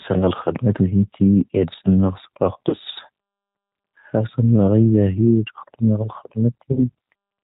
ʻⴰⵙⴰⵏⴳ ʻⴰⵍ ʻⴰⴽⵎⴰⴷ ʻⵉⴷⵉ ʻⵉⵍⵉ ʻⴰⴷⵣⴻ ʻⵏⴰⵔⵙ ʾⵓⴽⵜⵓⵙ. ʻⴰⵙⴰⵏ ʻⴰ'ⵔʻⵉⴰ ʻⵀⵉ ʻⵉⴱⴰⴽ ʻⴰⴷⵎⴰⴷⴰ ʻⴰⴽⵀⵜⵓⵎ ʻⴰⵍ ʻⴰⴽⵎⴻⵏⵜⵉⵏ ʻⵉⵍⵉ